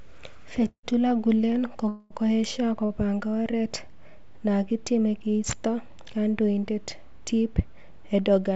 Fetullah Gulen kokoeshia kopanga oret nakityeme keistoo kandoindet Tyyip Erdogan.